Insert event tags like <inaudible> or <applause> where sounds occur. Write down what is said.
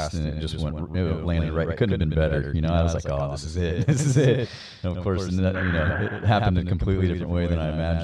and it just went, it landed right. It couldn't have been better, you know. I was like, "Oh, this is it. <laughs> This is it." And of course, you know, it happened a completely different way than I